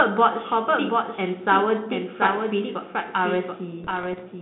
Corbett bought sweet and sour Deep Fried Fish for Aracely